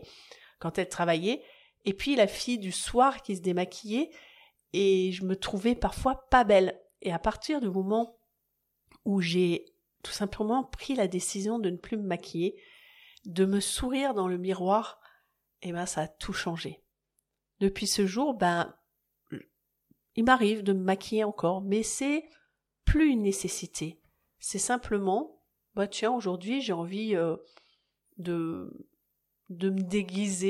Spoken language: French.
quand elle travaillait, et puis la fille du soir qui se démaquillait, et je me trouvais parfois pas belle. Et à partir du moment où j'ai tout simplement pris la décision de ne plus me maquiller, de me sourire dans le miroir, et eh ben ça a tout changé. Depuis ce jour, ben il m'arrive de me maquiller encore, mais c'est plus une nécessité. C'est simplement, bah tiens, aujourd'hui j'ai envie euh, de de me déguiser,